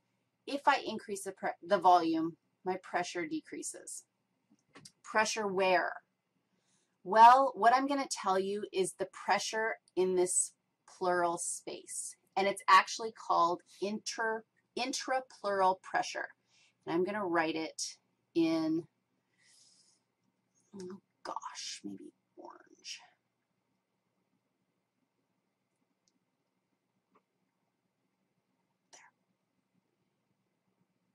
If I increase the, the volume, my pressure decreases. Pressure where? Well, what I'm going to tell you is the pressure in this pleural space, and it's actually called inter, intrapleural pressure. And I'm going to write it in, oh gosh, maybe